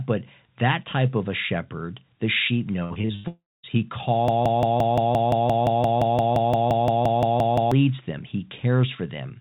but that type of a shepherd, the sheep know his voice. He calls leads them, he cares for them.